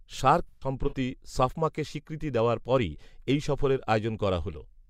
SAARC সম্প্রতি সাফমাকে স্বীকৃতি দেওয়ার পরেই এই সফরের আয়োজন করা হল